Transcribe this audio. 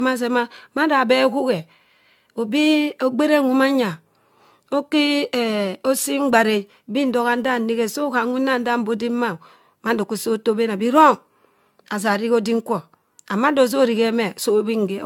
beh